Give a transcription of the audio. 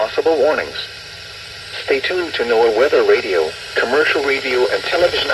possible warnings. Stay tuned to NOAA Weather Radio, commercial radio and television